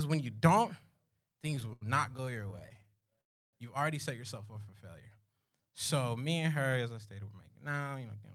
when you don't, things will not go your way. You've already set yourself up for failure. So me and her, as I stated, we're making now, you know, getting